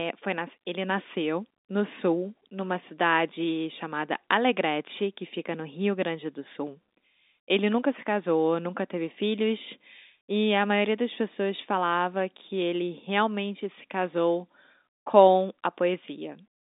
foi, ele nasceu no sul, numa cidade chamada Alegrete, que fica no Rio Grande do Sul. Ele nunca se casou, nunca teve filhos, e a maioria das pessoas falava que ele realmente se casou com a poesia.